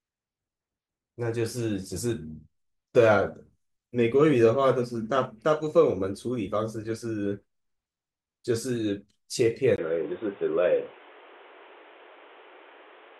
那就是只是，对啊，美国语的话都是大大部分我们处理方式就是就是切片而已，就是 fillet，